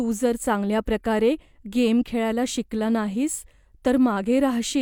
तू जर चांगल्या प्रकारे गेम खेळायला शिकला नाहीस तर मागे राहशील